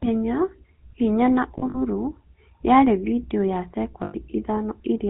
Ihenya , hinya na ũrũrũ; yarĩ vidiũ ya sekondi ithano ĩrĩa